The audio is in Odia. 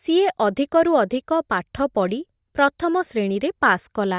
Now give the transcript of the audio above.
ସିଏ ଅଧିକରୁ ଅଧିକ ପାଠପଡ଼ି, ପ୍ରଥମ ଶ୍ରେଣୀରେ ପାସ୍ କଲା ।